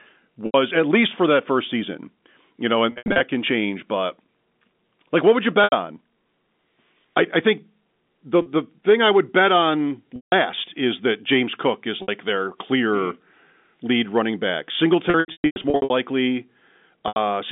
was, at least for that first season. You know, and, and that can change, but like, what would you bet on? I, I think the the thing I would bet on last is that James Cook is like their clear lead running back. Singletary to me is more likely. Uh,